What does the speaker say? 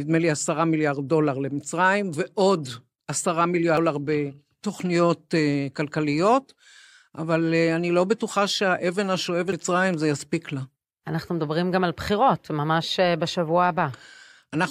נדמה לי, עשרה מיליארד דולר למצרים, ועוד עשרה מיליארד דולר בתוכניות אה, כלכליות, אבל אני לא בטוחה שהאבן השואבת מצרים זה יספיק לה. אנחנו מדברים גם על בחירות, ממש בשבוע הבא. אנחנו